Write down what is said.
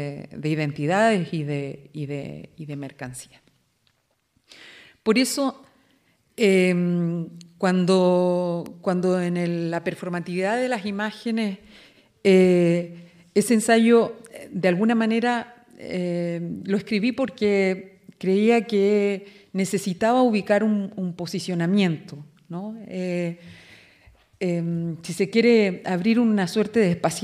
de, identidades y de, de, mercancía. Por eso, em, cuando, cuando en la performatividad de las imágenes, eh, ese ensayo eh, de alguna manera eh, lo escribí porque creía que necesitaba ubicar un, posicionamiento. Em, si se quiere abrir una suerte de